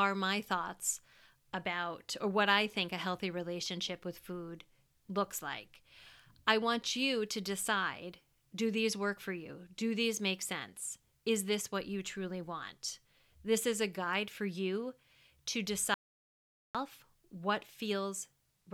are my thoughts about, or what I think a healthy relationship with food looks like. I want you to decide do these work for you? Do these make sense? Is this what you truly want? This is a guide for you to decide yourself what feels